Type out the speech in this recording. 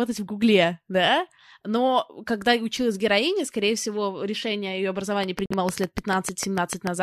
работать в Гугле, да? Но когда училась героиня, скорее всего, решение ее образования принималось лет 15-17